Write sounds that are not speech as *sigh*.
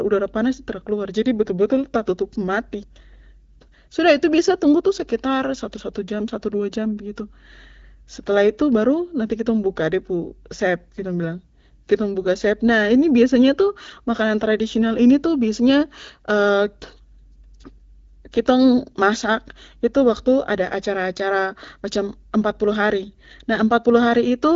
udara panas de tra keluar jadi betul betul tatutup mati sudah biasa tuh tunggu sekitar satu satu jam satu dua jam begitu setelah itu baru nanti kitong buka de pu sep dong bilang kitong buka sepnya ini biasanya tuh makanan tradisional ini tuh biasanya *hesitation* kitong masak itu waktu ada acara acara macam empat puluh hari nah empat puluh hari itu